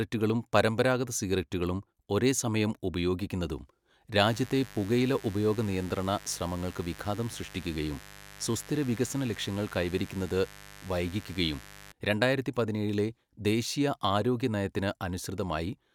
സിഗരറ്റുകളും പരമ്പരാഗത സിഗരറ്റുകളും ഒരേസമയം ഉപയോഗിക്കുന്നതും, രാജ്യത്തെ പുകയില ഉപയോഗ നിയന്ത്രണ ശ്രമങ്ങൾക്ക് വിഘാതം സൃഷ്ടിക്കുകയും സുസ്ഥിര വികസന ലക്ഷ്യങ്ങൾ കൈവരിക്കുന്നത് വൈകിക്കുകയും, രണ്ടായിരത്തി പതിനേഴിലെ ദേശീയ ആരോഗ്യ നയത്തിന് അനുസൃതമായി,